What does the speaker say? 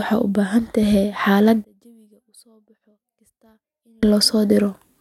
waxay u baahan tahay xaalada jawiga usbuuc kasta in loo soo diro